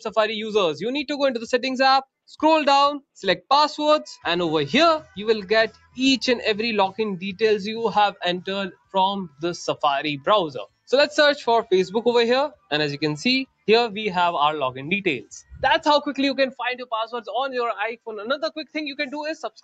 Safari users. You need to go into the settings app, scroll down, select passwords and over here you will get each and every login details you have entered from the Safari browser. So let's search for Facebook over here and as you can see here we have our login details. That's how quickly you can find your passwords on your iPhone. Another quick thing you can do is subscribe to